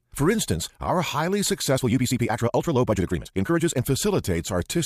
For instance, our highly successful UBCP ACTRA ultra low budget agreement encourages and facilitates artistic